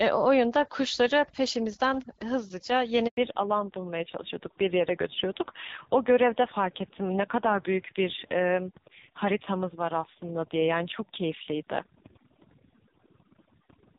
E, o oyunda kuşları peşimizden hızlıca yeni bir alan bulmaya çalışıyorduk. Bir yere götürüyorduk. O görevde fark ettim ne kadar büyük bir e, haritamız var aslında diye. Yani çok keyifliydi.